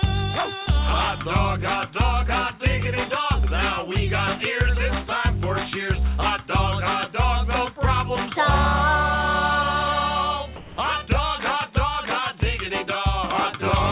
Hot dog, hot dog, hot